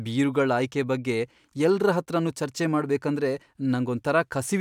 ಬೀರುಗಳ್ ಆಯ್ಕೆ ಬಗ್ಗೆ ಎಲ್ರ ಹತ್ರನೂ ಚರ್ಚೆ ಮಾಡ್ಬೇಕಂದ್ರೆ ನಂಗೊಂಥರ ಕಸಿವಿಸಿ